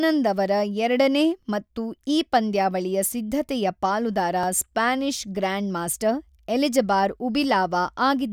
ಆನಂದ್ ಅವರ ಎರಡನೇ ಮತ್ತು ಈ ಪಂದ್ಯಾವಳಿಯ ಸಿದ್ಧತೆಯ ಪಾಲುದಾರ Spanish grandmaster Elizbar Ubilava